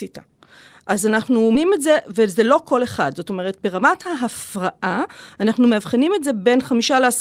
אז אנחנו מאבחנים את זה, וזה לא כל אחד. זאת אומרת, ברמת ההפרעה, אנחנו מאבחנים את זה בין חמישה לעשרה